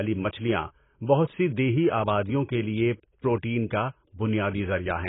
والی مچھلیاں بہت سی دیہی آبادیوں کے لیے پروٹین کا بنیادی ذریعہ